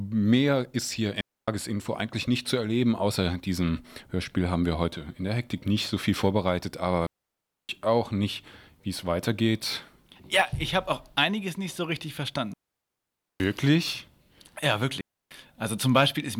mehr ist hier im Tagesinfo eigentlich nicht zu erleben. Außer diesem Hörspiel haben wir heute in der Hektik nicht so viel vorbereitet, aber natürlich auch nicht, wie es weitergeht. Ja, ich habe auch einiges nicht so richtig verstanden, Wirklich? Ja, wirklich. Also zum Beispiel ist